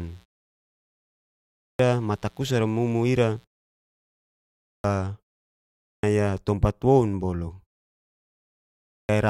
ira matakusar'a mumu ira boluk'a nai tompat woun boluk kai